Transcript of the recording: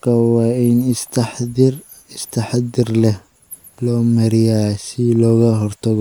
waa in si taxadir leh loo maareeyaa si looga hortago